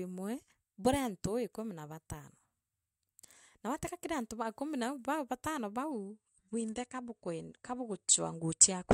imwe buri antu uu ikumi na batano bau bwinthe kabukwe kabuguchwaa nguu chia